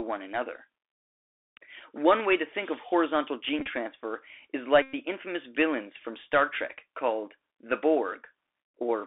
one another. One way to think of horizontal gene transfer is like the infamous villains from Star Trek called the Borg or